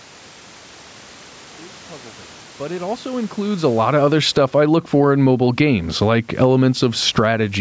Like I said, Best Fiends is puzzle based, but it also includes a lot of other stuff I look for in mobile games, like elements of strategy